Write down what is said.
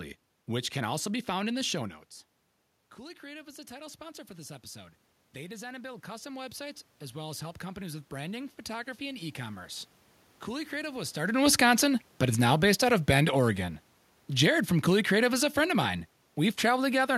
which can also be found in the show notes. Coulee Creative is the title sponsor for this episode. They design and build custom websites as well as help companies with branding, photography, and e commerce. Coulee Creative was started in Wisconsin, but is now based out of Bend, Oregon. Jared from Coulee Creative is a friend of mine. We've traveled together